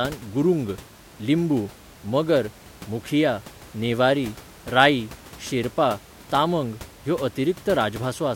गुरुंग, लिम्बू, मगर, मुखिया, नेवारी, राई, शेर्पा, तामंग ह्यो अतिरिक्त राजभासो आसात.